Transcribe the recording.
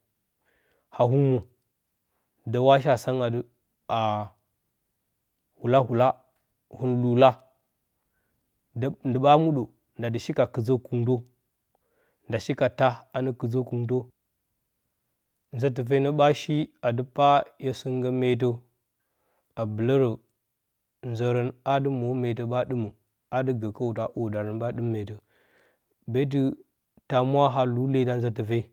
a hwun mwo, də wa shea san ati a, wula wula, hin luu la, də ndɨ ɓaa muuɗə, nda dɨ shika kɨzə-kung tə, nda shika tag anə kɨzə-kungtə. Nzə-tɨfe nə ɓa shi, adɨ, paa, ye sɨngngə meetə, a bɨlərə nzərən a dɨ mwo meetə ɓa ɗɨmə, a dɨ gə kəutə a hwodarən ɓa dɨm meetə, beetɨta mwa a luu lee da nzə tɨfe.